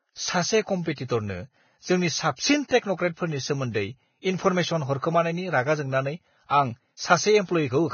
सासे कम्पेटिट'रनो जोंनि साबसिन टेक्न'क्रेटफोरनि सोमोन्दै इन्फ'रमेसन हरखोमानायनि रागा जोंनानै आं सासे एमप्ल'यिखौ